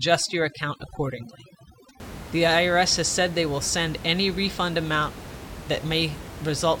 adjust your account accordingly. The IRS has said they will send any refund amount that may result